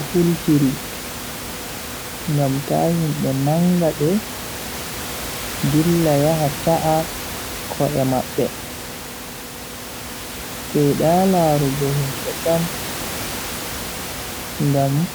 hultiri ngam ta himbe nanga be dilla yaha ta'a ko'e mabbe. Be yida larugo himbe sam ngam